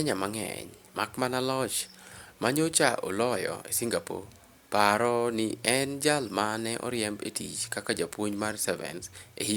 mang'eny - mak mana loch ma nyocha oloyo e Singapore - paro ni ne en jal ma ne oriemb e tich kaka japuonj mar Sevens e